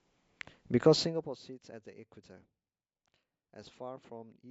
because Singapore sits at the equator as far from